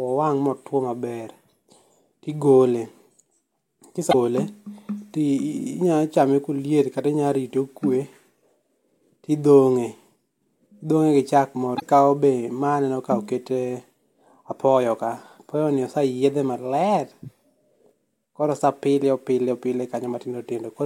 mowang' motwo maber igole, kisegole ti inya chame koliet kata inyalorite okwe tithonge, ithonge' gi chak moro ikawo be mae aneno ka be okete apoyo kae, apoyoni oseyiethe maler koro osepile opile opilne kanyo matindo tindo koro